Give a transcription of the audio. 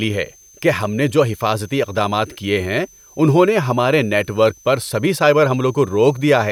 ملی ہے کہ ہم نے جو حفاظتی اقدامات کیے ہیں انہوں نے ہمارے نیٹ ورک پر سبھی سائبر حملوں کو روک دیا